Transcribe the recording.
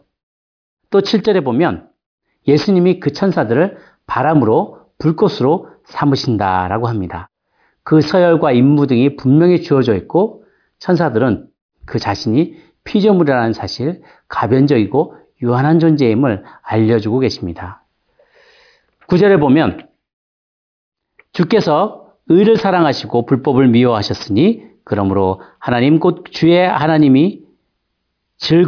또 7절에 보면 예수님이 그 천사들을 바람으로 불꽃으로 삼으신다라고 합니다. 그 서열과 임무 등이 분명히 주어져 있고 천사들은 그 자신이 피조물이라는 사실, 가변적이고 유한한 존재임을 알려주고 계십니다. 구절에 보면 주께서 의를 사랑하시고 불법을 미워하셨으니 그러므로 하나님 곧 주의 하나님이